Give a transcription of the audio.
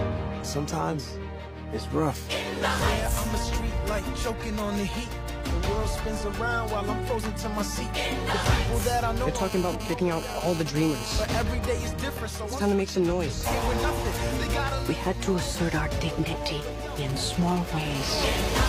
Sometimes it's rough. Yeah, I'm a street light choking on the heat world spins around while I'm frozen to my seat. The people that I know They're talking about kicking out all the dreamers. But every day is different, so it's time to make some noise. We had to assert our dignity in small ways.